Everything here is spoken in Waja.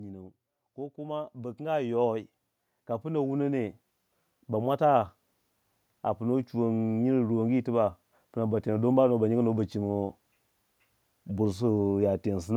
nyino ko kuma bu kang yoi ka pna wunone ba mwata a pno chuwon nyinou ruwongi tibak pna ba teno don no ba nyinga no ba cingo bur si ya teng